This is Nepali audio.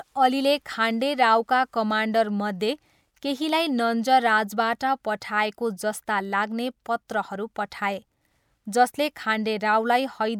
अलीले खान्डे रावका कमान्डरमध्ये केहीलाई नन्जराजबाट पठाएको जस्ता लाग्ने पत्रहरू पठाए जसले खान्डे रावलाई हैदर